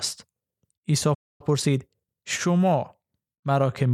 عیسی پرسید شما مرا که